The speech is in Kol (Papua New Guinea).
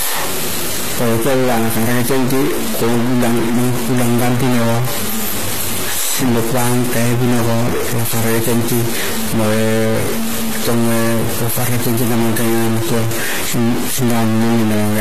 pa iyo kela kerege tente koing gulang kambinogo iyo kuang kaibinogo la karege tente mo-e tong eh po karege tente namang kegio mo sindaon mone na mang